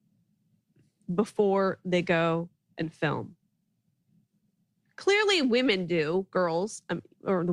before they go and film? Clearly, women do, girls, um, or the